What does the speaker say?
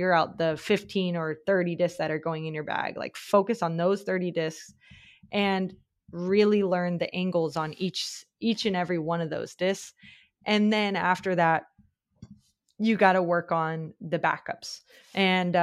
out the 15 or 30 discs that are going in your bag. Like focus on those 30 discs and really learn the angles on each each and every one of those discs and then after that you got to work on the backups and